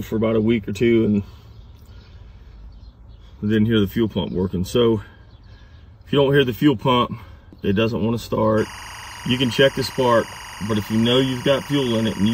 for about a week or two and I didn't hear the fuel pump working. So if you don't hear the fuel pump, it doesn't want to start you can check the spark, but if you know you've got fuel in it and you